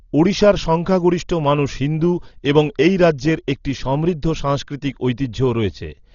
ওড়িশার সংখ্যাগরিষ্ঠ মানুষ হিন্দু এবং এই রাজ্যের একটি সমৃদ্ধ সাংস্কৃতিক ঐতিহ্যও রয়েছে।